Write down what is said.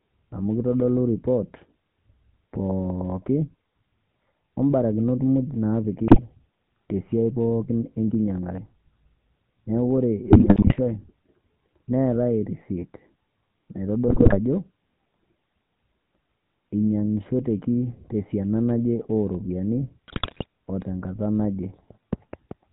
amu kitadolu ripot pookin ombarikinok muj napiki tesiai pookin enkinyangare neaku ore inyangishoe neetae naitodolu ajo inyangishoreki tesiana naje oropiyiani otenkata naje.